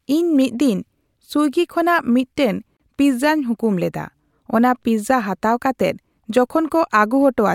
ᱤᱧ ᱢᱤᱫ ᱫᱤᱱᱥᱩᱭᱜᱤ ᱠᱷᱚᱱᱟᱜᱢᱤᱫ ᱴᱮᱱ ᱯᱤᱪᱡᱟᱧ ᱦᱩᱠᱩᱢ ᱞᱮᱫᱟ ᱾ ᱚᱱᱟ ᱯᱤᱪᱡᱟ ᱦᱟᱛᱟᱣ ᱠᱟᱛᱮᱫ ᱡᱚᱠᱷᱚᱱ ᱠᱚ ᱟᱜᱩ ᱚᱴᱚ